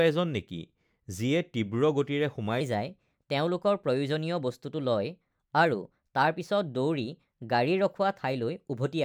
এজন নেকি যিয়ে তীব্ৰ গতিৰে সোমাই যায়, তেওঁলোকৰ প্ৰয়োজনীয় বস্তুটো লয় আৰু তাৰ পিছত দৌৰি গাড়ী ৰখোৱা ঠাইলৈ উভতি